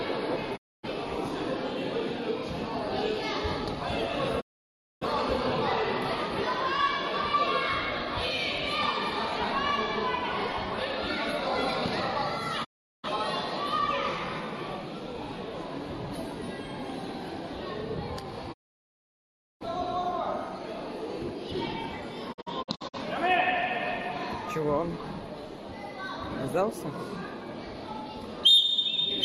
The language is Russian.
чего он оказался.